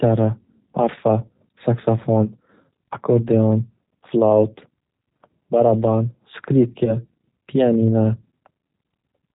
Gitarra, arfa, saksafon, akardion, flaud, baraban, skripka, pianina,